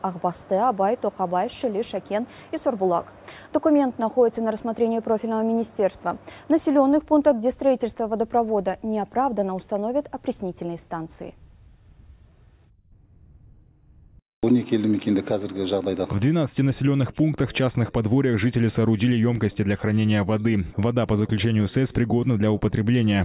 Ахбасте, Абай, Тохабай, Шили, Шакен и Сурбулак. Документ находится на рассмотрении профильного министерства. В населенных пунктах, где строительство водопровода не оправдано, установят опреснительные станции. В 12 населенных пунктах, частных подворьях жители соорудили емкости для хранения воды. Вода по заключению СЭС пригодна для употребления,